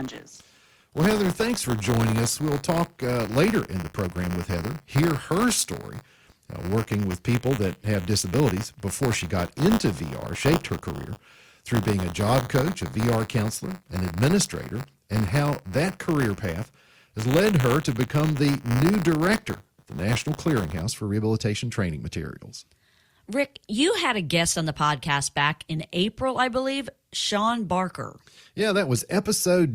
challenges. Well, Heather, thanks for joining us. We'll talk uh, later in the program with Heather, hear her story. Uh, working with people that have disabilities before she got into VR shaped her career through being a job coach, a VR counselor, an administrator, and how that career path has led her to become the new director at the National Clearinghouse for Rehabilitation Training Materials. Rick, you had a guest on the podcast back in April, I believe, Sean Barker. Yeah, that was episode